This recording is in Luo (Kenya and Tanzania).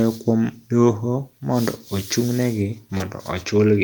kuom doho mondo ochung`negi mondo ochulgi